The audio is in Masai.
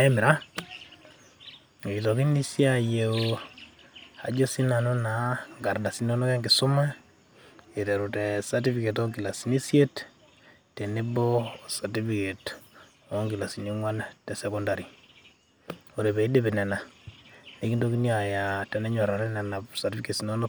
enemira eitokini sii ayieu ajo sinanu naa inkardasini inonok enkisuma iterute certificate onkilasini isiet tenebo o certificate onkilasini ong'uan te sekondari ore pidipi nena nikintokini aya tenenyorrari nena certificates inonok